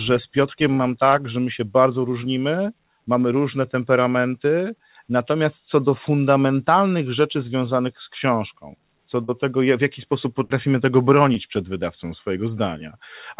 że z Piotrkiem mam tak, że my się bardzo różnimy, mamy różne temperamenty, natomiast co do fundamentalnych rzeczy związanych z książką, co do tego, w jaki sposób potrafimy tego bronić przed wydawcą swojego zdania.